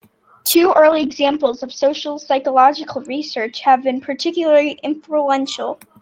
Two early examples of social psychological research have been particularly influential.